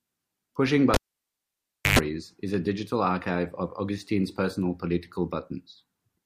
"Pushing stories" is a digital archive of Augustine's personal political buttons.